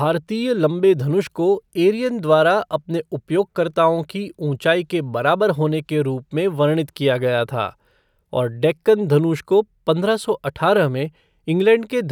भारतीय लंबे धनुष को एरियन द्वारा अपने उपयोगकर्ताओं की ऊंचाई के बराबर होने के रूप में वर्णित किया गया था, और डेक्कन धनुष को पंद्रह सौ अठारह में इंग्लैंड के